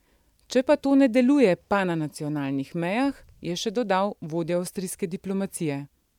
Če pa to ne deluje, pa na nacionalnih mejah, je še dodal vodja avstrijske diplomacije.